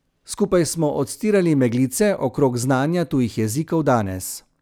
Skupaj smo odstirali meglice okrog znanja tujih jezikov danes.